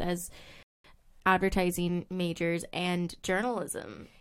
as advertising majors and journalism